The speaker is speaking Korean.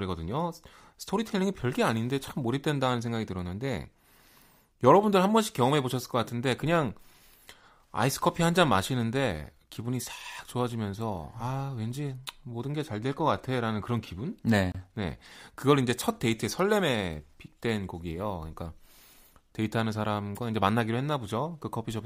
노래거든요. 스토리텔링이 별게 아닌데 참 몰입된다는 생각이 들었는데 여러분들 한 번씩 경험해 보셨을 것 같은데 그냥 아이스 커피 한 잔 마시는데 기분이 싹 좋아지면서 아 왠지 모든 게 잘 될 것 같아라는 그런 기분. 네. 네. 그걸 이제 첫 데이트 설렘에 픽된 곡이에요. 그러니까 데이트하는 사람과 이제 만나기로 했나 보죠. 그 커피숍에서